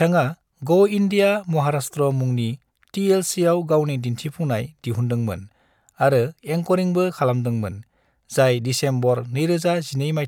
बिथाङा ग' इंडिया महाराष्ट्र मुंनि टीएलसीआव गावनि दिन्थिफुंनाय दिहुनदोंमोन आरो एंकरिंबो खालामदोंमोन, जाय दिसेम्बर 2012